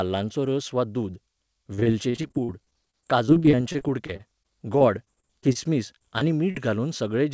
नाल्लांचो रोस वा दूद, वेलचेची पूड, काजू बियांचे कुडके, गॉड, खिसमीस आनी मीठ घालून सगळे